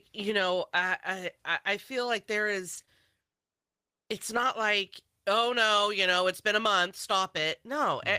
you know I, I i feel like there is it's not like oh no you know it's been a month stop it no mm-hmm.